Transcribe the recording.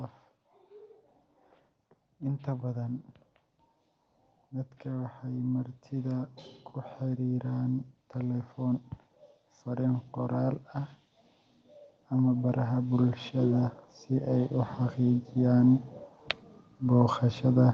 Inta badan, dadka waxay martida ku xiriiraan taleefan, fariin qoraal ah, ama baraha bulshada si ay u xaqiijiyaan booqashada